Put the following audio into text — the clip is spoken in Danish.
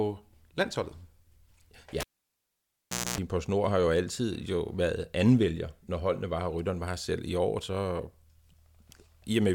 på landsholdet. Ja, Team på Snor har jo altid jo været anvælger, når holdene var her, rytteren var her selv. I år, så i og med, at